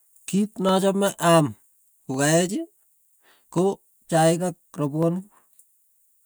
Kiit nachame kokaech ko chaik ak rapwonik.